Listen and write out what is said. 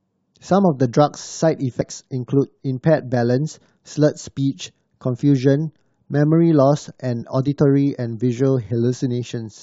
some of the drug's side effects include impaired balance slurred speech confusion memory loss and auditory and visual hallucinations